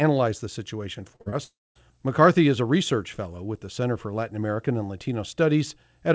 analyze the situation for us. McCarthy is a research fellow with the Center for Latin American and Latino Studies at